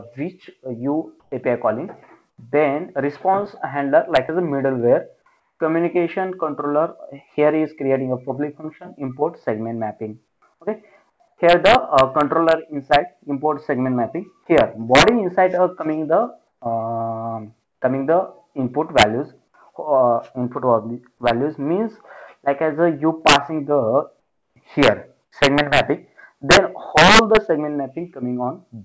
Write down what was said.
which you uh, API calling then response handler like as a middleware communication controller here is creating a public function import segment mapping okay here the uh, controller inside import segment mapping here body inside are coming the uh, coming the input values uh, input values means like as a you passing the here segment mapping then all the segment mapping coming on hmm.